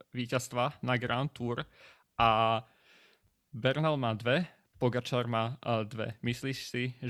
víťazstva na Grand Tour a Bernal má dve, Pogačar má uh, dve. Myslíš si,